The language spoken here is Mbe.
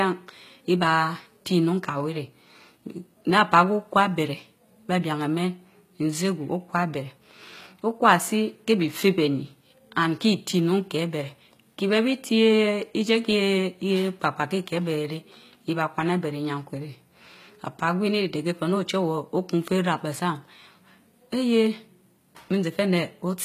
yen ka Fe iba ti nun ka we re. Né apaa gui okwa bere be abian amer Naegwu Okwa abere. Okwa si kebi fe beni and ki ti mun ke ebere ki be bitie Ivekie je papa ke abere reét Iba kuang bere bee iyantowe reé Apaa gwi Iinitivite ke Ochower O tkun té ra abasaan, eyeeh! nee fe a ne oti